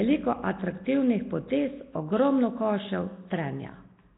Veliko atraktivnih potez, ogromno košev, trenja ...